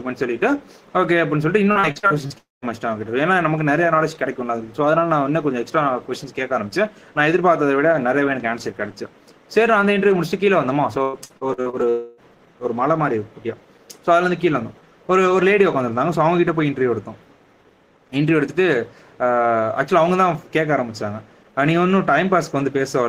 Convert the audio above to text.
இருக்கும்னு சொல்லிட்டு ஓகே அப்படின்னு சொல்லிட்டு இன்னும் நான் எக்ஸ்ட்ரா கொஸ்டின்ஸ் ஆரம்பிச்சிட்டேன் அவங்ககிட்ட ஏன்னா நமக்கு நிறைய நாலேஜ் கிடைக்கும் அது ஸோ அதனால் நான் இன்னும் கொஞ்சம் எக்ஸ்ட்ரா கொஸ்டின்ஸ் கேட்க ஆரம்பிச்சேன் நான் எதிர்பார்த்ததை விட நிறையவே எனக்கு ஆன்சர் கிடச்சி சரி நான் அந்த இன்டர்வியூ முடிச்சுட்டு கீழே வந்தோமா ஸோ ஒரு ஒரு ஒரு மலை மாதிரி இருக்கும் ஓகே ஸோ அதுலேருந்து கீழே வந்தோம் ஒரு ஒரு லேடி உட்காந்துருந்தாங்க ஸோ அவங்ககிட்ட போய் இன்டர்வியூ எடுத்தோம் இன்டர்வியூ எடுத்துகிட்டு ஆக்சுவலாக அவங்க தான் கேட்க ஆரம்பித்தாங்க நீங்கள் ஒன்றும் டைம் பாஸ்க்கு வந்து பேச